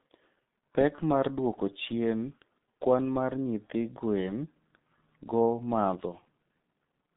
Pek mar dwoko chien kwan mar nyithi gwen go matho.